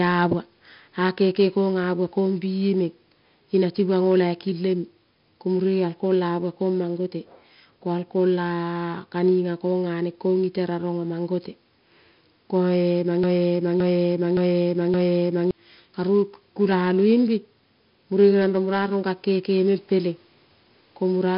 a bua ngo laiki leme. Ko mure al kong la bua kong mangote. Ko al kong la kaniga kang aneng kong gniteraronga mangote, koe mange Karu kulaluimbe mure geriong rong mura rong gang kekeme peleng ko mura